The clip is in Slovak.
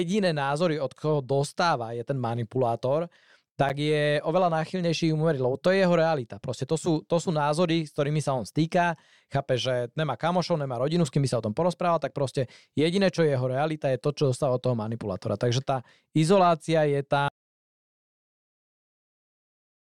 jediné názory, od koho dostáva, je ten manipulátor, tak je oveľa náchylnejší ju lebo to je jeho realita. Proste to sú, to sú názory, s ktorými sa on stýka, chápe, že nemá kamošov, nemá rodinu, s kým by sa o tom porozprával, tak proste jediné, čo je jeho realita, je to, čo dostáva od toho manipulátora. Takže tá izolácia je tam